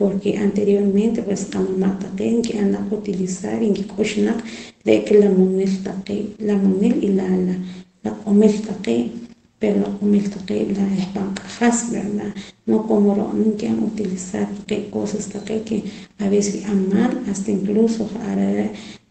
porke anteriormente pues qamama' taqee' nki'an naq utilizar y nkik'ux naq re' aka la munil taqee' y la q'omil taqee' pero la q'omil taqee' reh pan q'ajas verda no como ro'na nki'an utilizar qa''sa taqee' hasta nri'an maal hast incluso